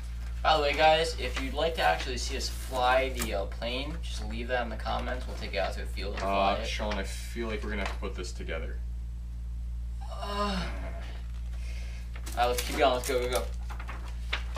By the way, guys, if you'd like to actually see us fly the uh, plane, just leave that in the comments. We'll take it out to the field and uh, fly uh, it. Sean, I feel like we're gonna have to put this together. Uh, all right, let's keep going. Let's go, go, go.